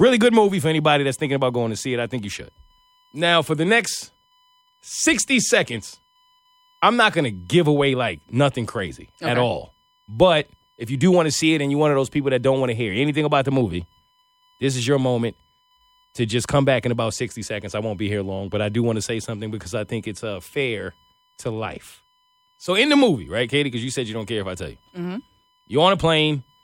Really good movie for anybody that's thinking about going to see it. I think you should. Now, for the next 60 seconds, I'm not gonna give away like nothing crazy okay. at all. But if you do want to see it and you're one of those people that don't want to hear anything about the movie, this is your moment to just come back in about 60 seconds. I won't be here long, but I do want to say something because I think it's uh, fair to life. So in the movie, right, Keity? Because you said you don't care if I tell you. Mm-hmm. You're on a plane.